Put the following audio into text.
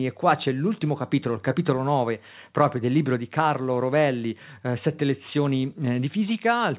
E qua c'è l'ultimo capitolo, il capitolo 9 proprio del libro di Carlo Rovelli, eh, Sette lezioni eh, di fisica, il